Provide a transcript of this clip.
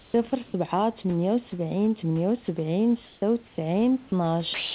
صفر سبعة تمنية وسبعين تمنية وسبعين ستة وتسعين طناش